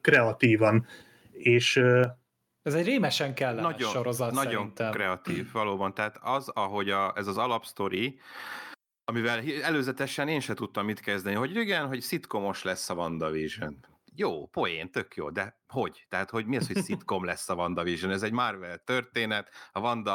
kreatívan. És ez egy rémesen kell sorozat Nagyon szerintem. kreatív, valóban. Tehát az, ahogy a, ez az alapsztori, amivel előzetesen én se tudtam mit kezdeni, hogy igen, hogy szitkomos lesz a WandaVision. Jó, poén, tök jó, de hogy? Tehát, hogy mi az, hogy szitkom lesz a WandaVision? Ez egy Marvel történet, a Vanda,